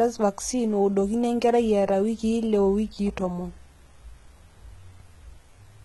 vaccine oudokini enkerai eeta wikii ile o wikii tomon